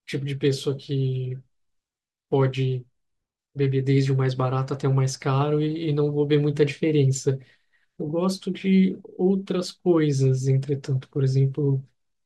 tipo de pessoa que pode beber desde o mais barato até o mais caro e, e não vou ver muita diferença. Eu gosto de outras coisas, entretanto, por exemplo.